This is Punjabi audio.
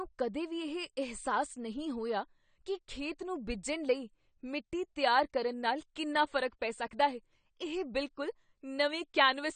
ਕਦੇ ਵੀ ਇਹ ਅਹਿਸਾਸ ਨਹੀਂ ਹੋਇਆ ਕੀ ਖੇਤ ਨੂੰ ਬੀਜਣ ਲਈ ਮਿੱਟੀ ਤਿਆਰ ਕਰਨ ਨਾਲ ਕਿੰਨਾ ਫਰਕ ਪੈ ਸਕਦਾ ਹੈ। ਇਹ ਬਿਲਕੁਲ ਨਵੇਂ ਕੈਨਵਸ